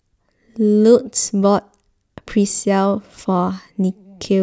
Luz bought Pretzel for Nikhil